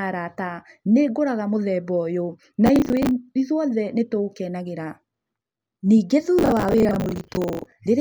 arata, nĩ ngũraga mũthemba ũyũ, na ithuĩ othe nĩ tũũkenagĩra. Ningĩ thutha wa wĩra mũritũ, rĩrĩa